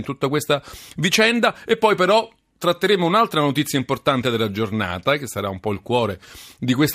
in tutta questa vicenda e poi però tratteremo un'altra notizia importante della giornata, che sarà un po' il cuore di questa